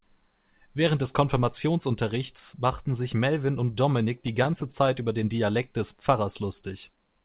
Während des Konfirmationsunterrichts machten sich Melvin und Dominik die ganze Zeit über den Dialekt des Pfarrers lustig.